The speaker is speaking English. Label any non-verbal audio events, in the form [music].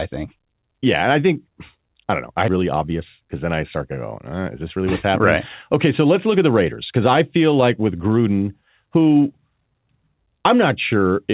I think yeah, and I think I don't know. I really obvious because then I start going, uh, "Is this really what's [laughs] happening?" right. Okay, so let's look at the Raiders because I feel like with Gruden, who I'm not sure